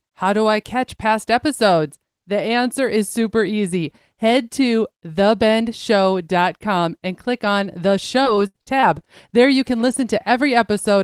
How do I catch past episodes? The answer is super easy. Head to thebendshow.com and click on the shows tab. There you can listen to every episode